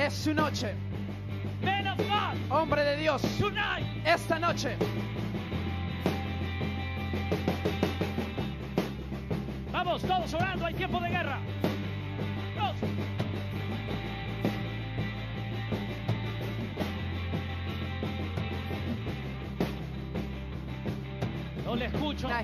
es su noche, men of God. hombre de Dios, Tonight esta noche. Vamos, todos orando, hay tiempo de guerra. Vamos. No le escucho, cannot